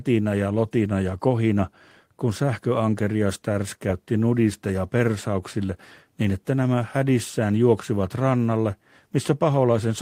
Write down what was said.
lätinä ja lotina ja kohina, kun sähköankerias tärskäytti nudista ja persauksille niin, että nämä hädissään juoksivat rannalle, missä paholaisen